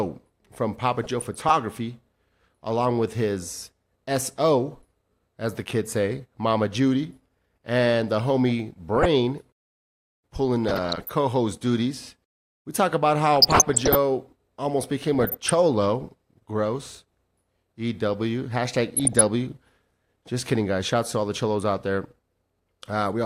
from Papa Joe Photography, along with his SO, as the kids say, Mama Judy, and the homie Brain pulling uh, co host duties. We talk about how Papa Joe almost became a cholo, gross, EW, hashtag EW. Just kidding, guys. Shouts to all the cholos out there. Uh, we